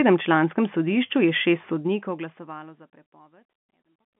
sedemčlanskem sodišču je šest sodnikov glasovalo za prepoved, eden pa